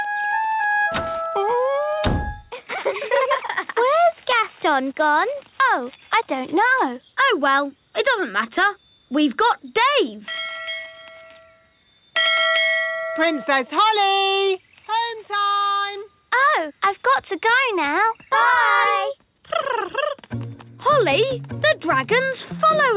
Where's Gaston gone? Oh, I don't know. Oh, well, it doesn't matter. We've got Dave. Princess Holly! Home time! Oh, I've got to go now. Bye! Holly, the dragon's following